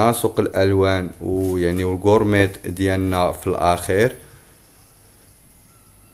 تناسق الالوان ويعني والغورميت ديالنا في الاخير